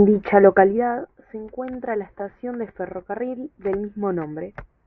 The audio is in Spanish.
dicha localidad se encuentra la estación de ferrocarril del mismo nombre.